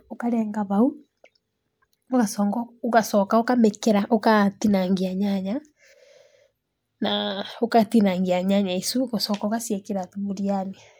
hau, ũgacoka ũkamĩkera, kana ũgatinangia nyanya, ũgatinangia nyanya icu, ũgacoka ũgaciĩkĩra thaburia-inĩ.